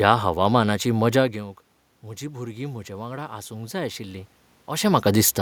ह्या हवामानाची मजा घेवंक म्हजीं भुरगीं म्हजेवांगडा आसूंक जाय आशिल्लीं अशें म्हाका दिसता.